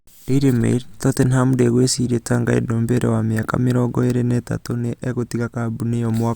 (Daily Mail) Tottenham ndĩgwĩciria Tanguy Ndombele, wa mĩaka 23, nĩ egũtiga kambuni ĩyo mwaka